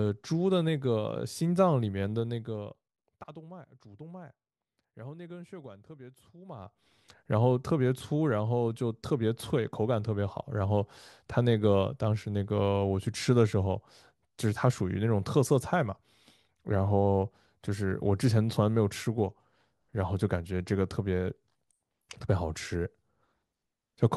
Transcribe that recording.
猪的那个心脏里面的那个大动脉主动脉，然后那根血管特别粗嘛，然后特别粗，然后就特别脆，口感特别好。然后它那个当时那个我去吃的时候，就是它属于那种特色菜嘛，然后就是我之前从来没有吃过，然后就感觉这个特别特别好吃，就口